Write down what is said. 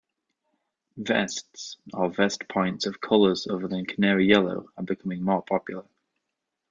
Vests or vest points of colours other than canary yellow are becoming more popular.